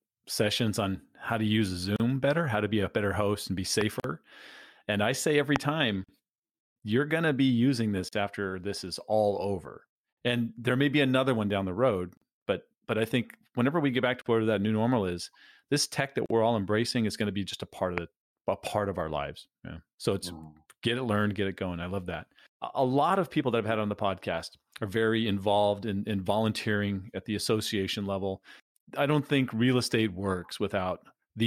sessions on how to use Zoom better, how to be a better host and be safer. And I say every time, you're going to be using this after this is all over. And there may be another one down the road, but but I think whenever we get back to whatever that new normal is, this tech that we're all embracing is going to be just a part of the a part of our lives. Yeah. So it's mm. get it learned, get it going. I love that. A lot of people that I've had on the podcast are very involved in, in volunteering at the association level. I don't think real estate works without